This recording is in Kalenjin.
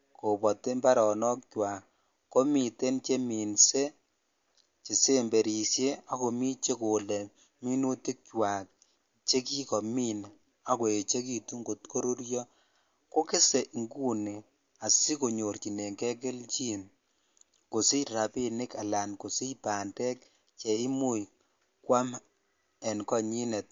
kobati imboronokywak. Komiten che minse, chesemberisie ak komi chegole minutikyak chekikomin ak koechekitun kot korurio. Ko kese inguni asikonyorchinenge kelchin kosich rapinik anan kosich bandek cheimuch kwam en konyinet